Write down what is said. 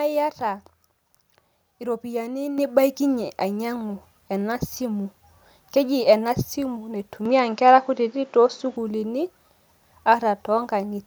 iyata iropiyiani nibaikinye ainyang'u ena simu. Keji ena simu naitumia nkera kutitik tosukuulini, ata tonkang'itie,